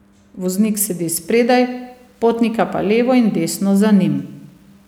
Voznik sedi spredaj, potnika pa levo in desno za njim.